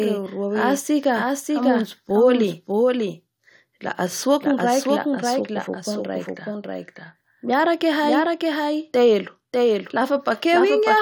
reo roa hoe aa tsika hamonjy boly la antsoiko ny raiky la antsoiko avao koa ny raiky da miaraky ahay telo lafa bakeo igny